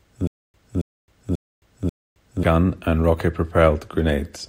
gun and rocket-propelled grenades.